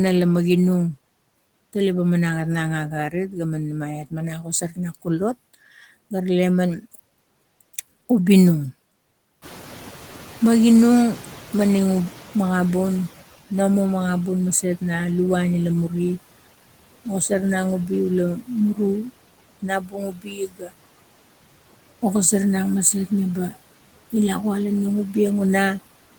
la maginung, tale ba man agat nang garit, gaman agosornung kulot, ga rale man ubi nung. Maginung maning magabun, nojung magabun maset na luvan i la muri. Ogasar nung ubi ula muru, nabung ubi ga ogasar nung maset meba ila kualanung ubi ang una,